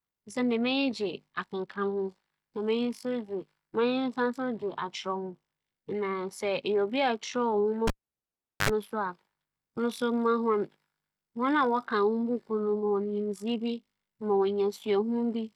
na minnyi sika a, munnhu mfaso biara a ͻwͻ do. Ntsi sɛ mebɛyɛ ͻkyerɛwfo bi na nkorͻfo bohum. Nkorͻfo hum a ͻmmfa sika mberɛ me, mo wͻ me sika na meenya moho a, adze biara mepɛ dɛ meyɛ biara mutum meyɛ na m'asetsena so kͻ yie ma me, dɛm ntsi mebɛpɛ dɛ mebɛyɛ ͻkyerɛwfo a